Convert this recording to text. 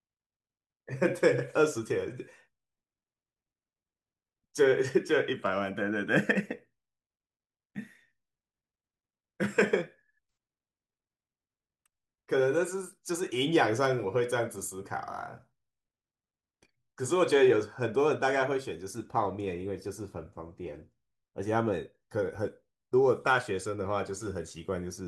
对，二十天就就一百万，对对对。可能那是就是营养上我会这样子思考啊。可是我觉得有很多人大概会选就是泡面，因为就是很方便，而且他们可能很，如果大学生的话，就是很习惯，就